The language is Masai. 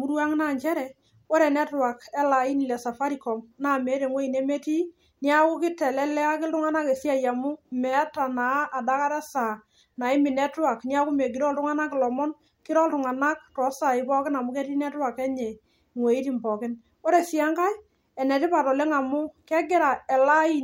muruaa ang' naa nchere ore network ile aini le safaricom naa meeta ewei nemetii neeku keitalelekaki iltung'anak esiai amuu meeta naa dajata esaa naimin network neeku megiroo iltung'anak ilomon keiroo iltung'anak too sayii pookiin amu ketii network enyee iweitin pookin oree siii enkae enetipat oleng' amuu kegira ele aini